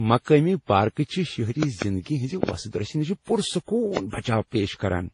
مقٲمی پارکہٕ چھ شہری زندگی ہنٛزِ وۄسہِ درۄسہِ نش پرسکون بچاو پیش کران۔